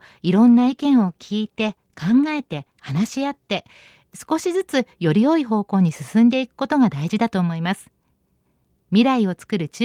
いろんな意見を聞いて考えて話し合って少しずつより良い方向に進んでいくことが大事だと思います未来を作る中